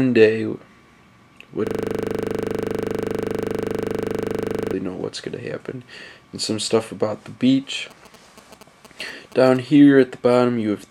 day, which know what's going to happen. And some stuff about the beach. Down here at the bottom, you have